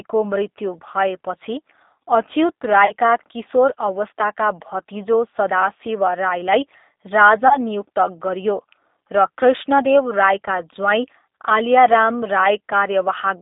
मृत्यु भएपछि अच्युत रायका किशोर अवस्थाका भतिजो सदाशिव रायलाई राजा नियुक्त गरियो र कृष्णदेव रायका ज्वाइँ आलिया राम राय कार्यवाहक